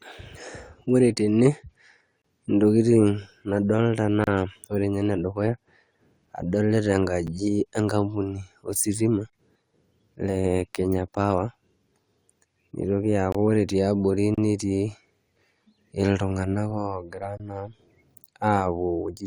Ore tene intokitin nadolta ore ninye enedukuya adolita enkaji enkampuni ositima e Kenya Power nitoki aaku ore tiabori netii iltung'anak oogira naa aapuo iwuejitin